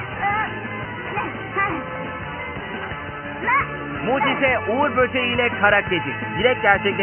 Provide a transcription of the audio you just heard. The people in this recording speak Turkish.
Mucize Uğur Böceği ile Kara Kedi. Dilek